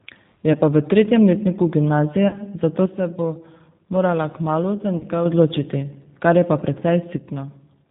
Je pa v tretjem letniku gimnazije, zato se bo morala kmalu za nekaj odločiti, kar je pa precej sitno.